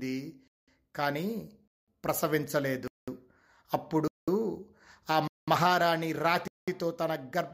కానీ ప్రసవించలేదు అప్పుడు ఆ మహారాణి రాతితో తన